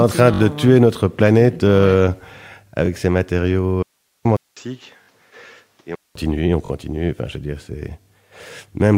en train de tuer hein. notre planète avec ces matériaux vraiment toxiques et on continue, on continue. Enfin, je veux dire, c'est. Même